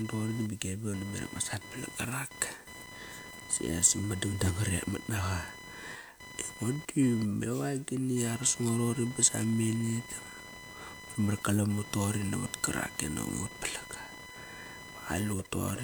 doqori da me Gebbi qana me Eremas an balang karak. Sias ma dang dang ngaret mat naqa. Aingo di meva gini. Arsa ngo roqori ba samamena da ngua, mar kalan mut toqori navat karak e nong i ut palang ga. Ba qalut toqori